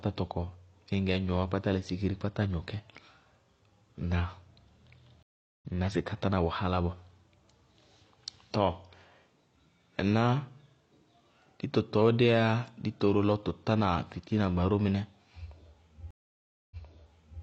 ka tɔkɔ, bíɩ ŋñ gɛ ñ gnɔɔwáa, kpátá lɛ sikiri kpátá gnɔ kɛ. Ŋnáa? Ŋná sɩ ka tána wahála bɔɔ. Tɔɔ ŋná dito tɔɔ déyá dito tɔɔ déyá doró lɔ tʋ tána yɔɔya gbaró mɩnɛ,